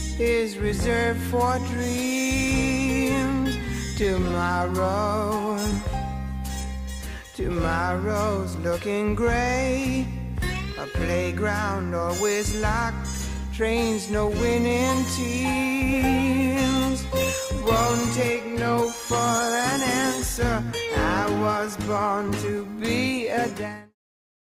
is reserved for dreams. Tomorrow, tomorrow's looking gray. A playground always locked, trains no winning teams. Won't take no fun was born to be a dancer now.